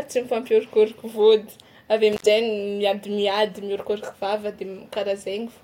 tsy mifampiôrokôroko vôdy, avy amin-jaigny miadimiady miôrokôroko vava de m- karaha zaigny